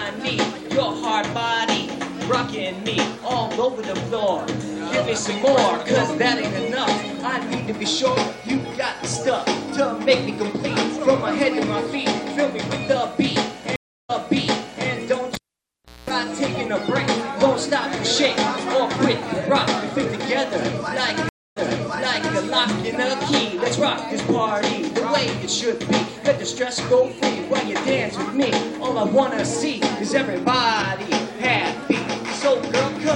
need your hard body rocking me all over the floor. Give me some more, cause that ain't enough. I need to be sure you got the stuff to make me complete. From my head to my feet, fill me with the beat. And don't by taking a break. Don't stop and shake or quit. Rock and fit together like a lock and a key. Let's rock this party the way it should be. Let the stress go free while you dance with me. All I wanna see is everybody.